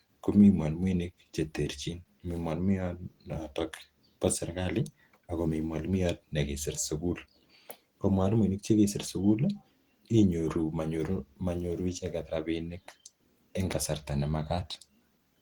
mwalimuinik che terchin, mimwalimuyat nebo serkalit ak komi mwalimuyot nekisr sugul. Ko mwalimuinik che kisir sugul inyoru manyoru icheget rabinik en kasarta nemagat